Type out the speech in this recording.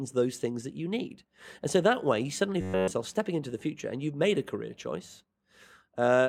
those things that you need. And so that way, you suddenly find yourself stepping into the future and you've made a career choice uh,